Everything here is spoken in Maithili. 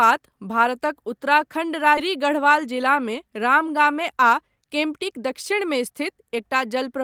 भारतक उत्तराखण्ड राज्यक टिहरी गढ़वाल जिलामे राम गाममे आ केम्पटीक दक्षिणमे स्थित एकटा